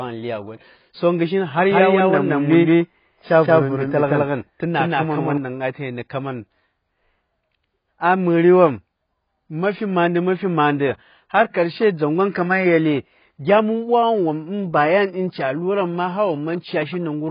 lya gwon. so gərshin har ya:won dan mhi lui, ca: vhrihm ɓitalghn tə na kaman won, ɗaŋ a ta yinə kaman, a mə:riwopm, mafi-ma:ndə, har karshe ka ma:n yeli, gya mən ɓwa-gən wopm, in kya luran ma, hàr wo